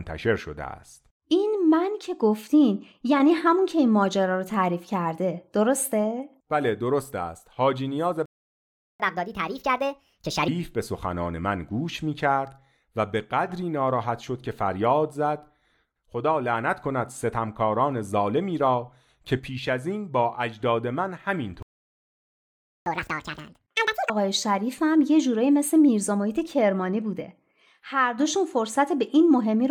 منتشر شده است. این من که گفتین یعنی همون که این ماجرا رو تعریف کرده درسته؟ بله درست است حاجی نیاز بغدادی تعریف کرده که شریف به سخنان من گوش می کرد و به قدری ناراحت شد که فریاد زد خدا لعنت کند ستمکاران ظالمی را که پیش از این با اجداد من همینطور رفتار کردند البته این آقای شریف هم یه جورایی مثل میرزا محیط کرمانی بوده هر دوشون فرصت به این مهمی رو